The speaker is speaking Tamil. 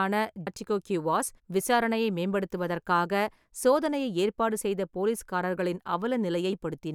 ஆர்டிகோ கியூவாஸ், விசாரணையை மேம்படுத்துவதற்காக சோதனையை ஏற்பாடு செய்த போலீஸ்காரர்களின் அவலநிலையை உறுதிப்படுத்தினார்.